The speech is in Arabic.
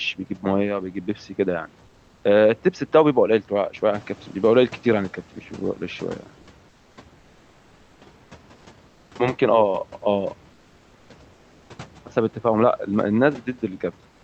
بيجيب مية بيجيب بيبسي كده يعني آه التبس بتاعه بيبقى قليل شوية شوية عن الكابتن بيبقى قليل كتير عن الكابتن مش بيبقى قليل شوية يعني ممكن اه اه حسب اتفاقهم لا الم- الناس بتدي للكابتن